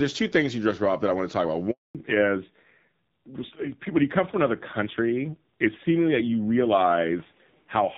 two things you just brought up that I want to talk about. One is when you come from another country, it's seemingly that you realize how